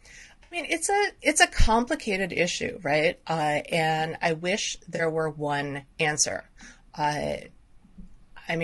mean, it's a it's a complicated issue, right? Uh, and I wish there were one answer. Uh, I mean,